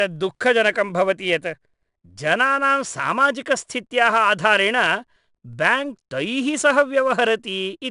दुःखजनकं भवति यत् जनानां सामाजिकस्थित्याः आधारेण ब्याङ्क् तैः सह व्यवहरति